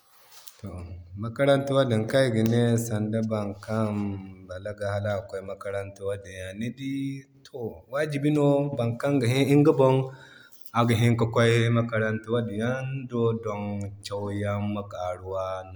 Kakaranta wadin kan iga ne sanda boro kaŋ balaga hala aga kway makaranta wadin yaŋ. Ni dii to wajibi no bankaŋ ga hini iŋga boŋ aga hini ki kway makaranta wadin yaŋ don cauyan ma karuwa